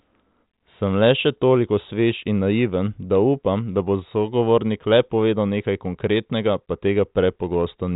Sem le še toliko svež in naiven, da upam, da bo sogovornik le povedal nekaj konkretnega, pa tega prepogosto